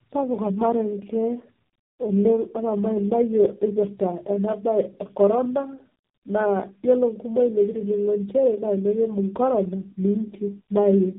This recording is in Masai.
Sapuk ormarenke oleng otamanayio ipirta enabae e corona, naa yiolo nkumoyu nikitining'o njere, na enikibung' corona minchiu.